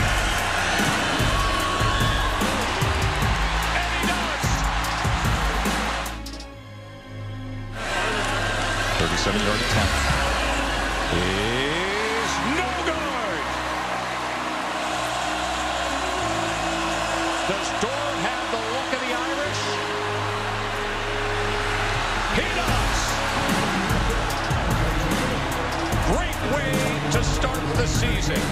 Seven-yard attempt is no good. Does Doerer have the look of the Irish? He does. to start the season.